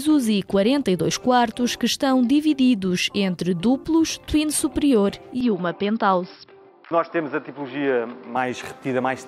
e 42 quartos que estão divididos entre duplos, twin superior e uma penthouse. Nós temos a tipologia mais repetida, mais